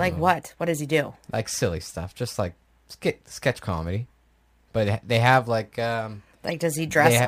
Like what? What does he do? Like silly stuff, just like skit, sketch comedy. But they have like um. Like does he dress ha-